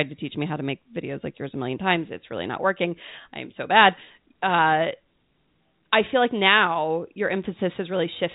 to teach me how to make videos like yours a million times. It's really not working. I am so bad. Uh, I feel like now your emphasis has really